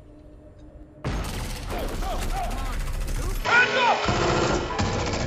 Oh, oh, oh!